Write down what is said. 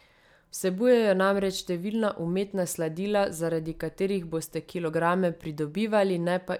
Vsebujejo namreč številna umetna sladila, zaradi katerih boste kilograme pridobivali, ne pa